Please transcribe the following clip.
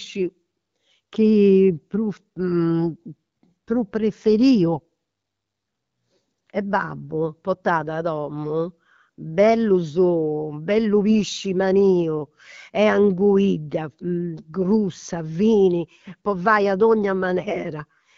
pisci chi prus prus preferiu. E babbu portat a domu bellus, bellu pisci maniu e anguidda grussa e fini, po fai a donnia manera.